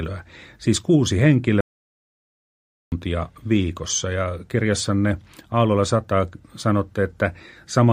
Siis kuusi henkilöä tuntia viikossa. Ja kirjassanne Aallolla 100 sanotte, että samaan